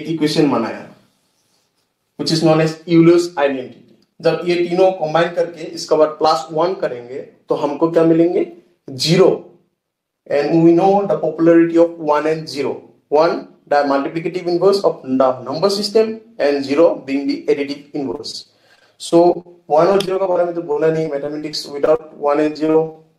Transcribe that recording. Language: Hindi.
इक्वेशन बनाया which is known as Euler's identity जब ये तीनों कंबाइन करके इसका वर्ड प्लस वन करेंगे तो हमको क्या मिलेंगे zero and we know the popularity of one and zero one the multiplicative inverse of the number system and zero being the additive inverse. One और जीरो के बारे में तो बोलना नहीं mathematics without one and zero